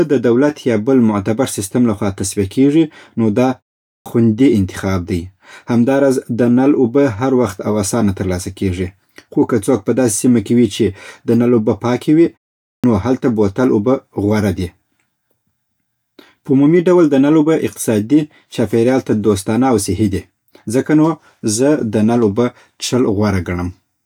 د دولت يا بل معتبر سيستم له خوا تصفيه کېژي، نو دا خوندي انتخاب دی. همداراز، د نل اوبه هر وخت او اسانه تر لاسه کېژي. خو که څوک په داسې سيمه کې وي چې د نل اوبه پاکې وي، نو هلته بوتل اوبه غوره دي. په عمومي ډول، د نل اوبه اقتصادي، چاپېريال ته دوستانه او صحي دي. ځکه نو، زه د نل اوبو څشل غوره ګڼم"